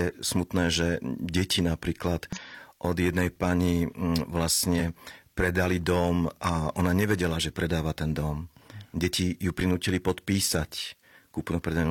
smutné, že deti napríklad od jednej pani mm, vlastne predali dom a ona nevedela, že predáva ten dom. Deti ju prinútili podpísať kúpno-predajnú